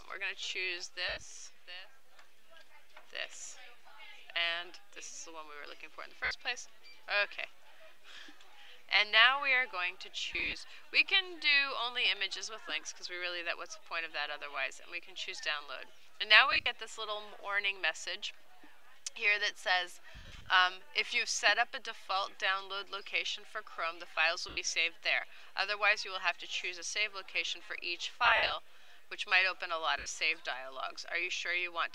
We're going to choose this, this, this, and this is the one we were looking for in the first place. Okay. And now we are going to choose, we can do only images with links because we really, that what's the point of that otherwise, and we can choose download. And now we get this little warning message here that says, um, if you've set up a default download location for Chrome, the files will be saved there. Otherwise, you will have to choose a save location for each file, which might open a lot of save dialogues. Are you sure you want